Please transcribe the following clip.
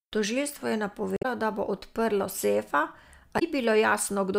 Tožilstvo je napovedalo, da bo odprlo sefa, ni bilo jasno,